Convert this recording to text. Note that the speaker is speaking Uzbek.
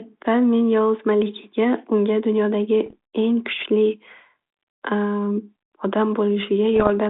paytda men yovuz malikaga dunyodagi eng kuchli odam bo'lishiga yordam